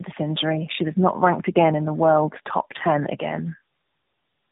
this injury, she was not ranked again in the world's top ten again.